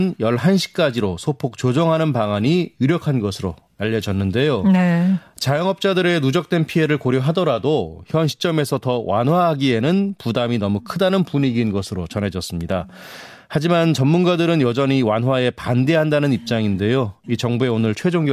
11시까지로 소폭 조정하는 방안이 유력한 것으로 알려졌는데요. 네. 자영업자들의 누적된 피해를 고려하더라도 현 시점에서 더 완화하기에는 부담이 너무 크다는 분위기인 것으로 전해졌습니다. 하지만 전문가들은 여전히 완화에 반대한다는 입장인데요. 이 정부의 오늘 최종